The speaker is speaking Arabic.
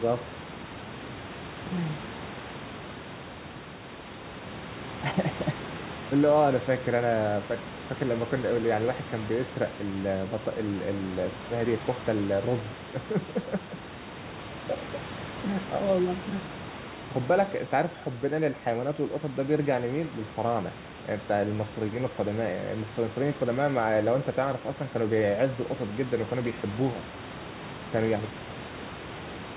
بالظبط اللي اه انا فاكر انا فاكر فاكر لما كنا يعني الواحد كان بيسرق البط... ال... ال... اسمها إيه دي الكفته الرز اه والله خد بالك انت عارف حبنا للحيوانات والقطط ده بيرجع لمين؟ للفراعنه يعني بتاع المصريين القدماء يعني المصريين القدماء مع لو انت تعرف اصلا كانوا بيعزوا القطط جدا وكانوا بيحبوها كانوا يعني